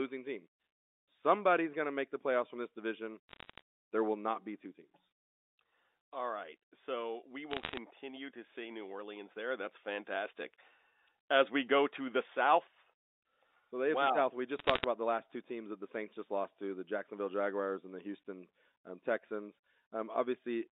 losing team. Somebody's going to make the playoffs from this division. There will not be two teams. All right. So we will continue to see New Orleans there. That's fantastic. As we go to the South. So the AFC wow. South, we just talked about the last two teams that the Saints just lost to the Jacksonville Jaguars and the Houston um, Texans. Um, obviously,